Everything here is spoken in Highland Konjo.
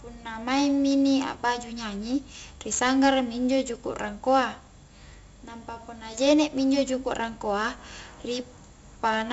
punna maing mi ni akbaju nyanyi ri sanggara mi injo juku' rangkoa nampa punna jene' mi injo juku' rangkoa ri panaung